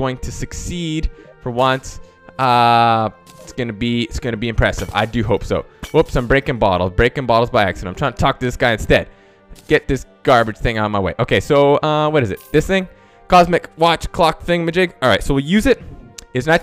going to succeed for once. Uh, it's gonna be it's gonna be impressive. I do hope so. Whoops, I'm breaking bottles. Breaking bottles by accident. I'm trying to talk to this guy instead. Get this garbage thing out of my way. Okay, so uh, what is it? This thing, cosmic watch clock thing, majig. All right, so we'll use it. It's nighttime.